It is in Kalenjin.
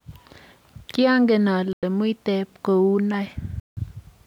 kiangen ale muiteb kou noe